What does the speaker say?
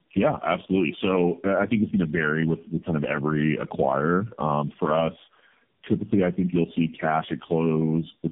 Yeah, absolutely. So uh, I think it's going to vary with with kind of every acquirer. Um, for us, typically, I think you'll see cash at close